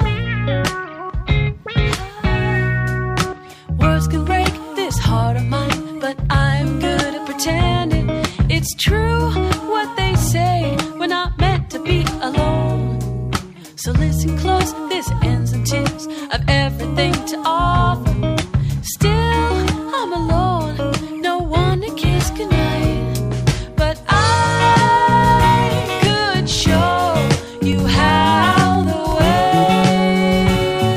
It's true what they say, we're not meant to be alone. So listen close.